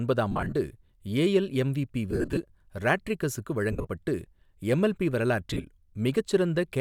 ஒன்பதாம்ஆண்டு AL MVP விருது ராட்ரிகஸுக்கு வழங்கப்பட்டு, எம்எல்பி வரலாற்றில் மிகச் சிறந்த